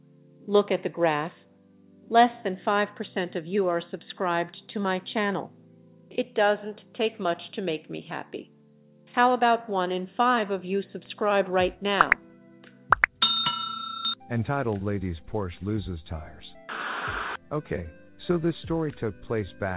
Look at the graph. Less than 5% of you are subscribed to my channel. It doesn't take much to make me happy. How about one in five of you subscribe right now? Entitled Ladies Porsche Loses Tires. Okay, so this story took place back